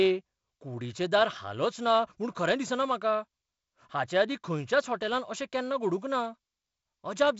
कुडीचें दार हालचना म्हूण खरें दिसना म्हाका! हाचे आदीं खंयच्याच होटॅलांत अशें केन्ना घडूंक ना. अजाप